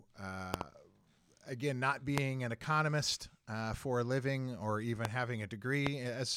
uh, again, not being an economist uh, for a living or even having a degree as